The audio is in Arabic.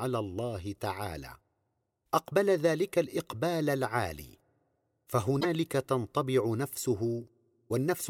على الله تعالى اقبل ذلك الاقبال العالي فهنالك تنطبع نفسه والنفس